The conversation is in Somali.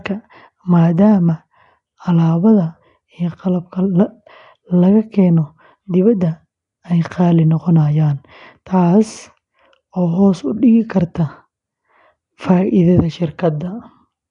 maadaama alaabada iyo qalabka laga keeno dibadda ay qaali noqonayaan, taas oo hoos u dhigi karta faa’iidada shirkadaha.